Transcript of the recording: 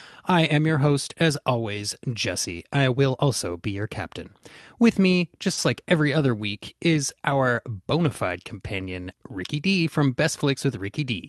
I am your host, as always, Jesse. I will also be your captain. With me, just like every other week, is our bona fide companion, Ricky D from Best Flicks with Ricky D.